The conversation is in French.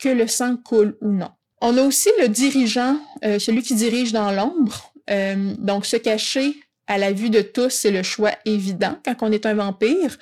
le sang coule ou non. On a aussi le dirigeant, celui qui dirige dans l'ombre, donc se cacher à la vue de tous, c'est le choix évident quand on est un vampire.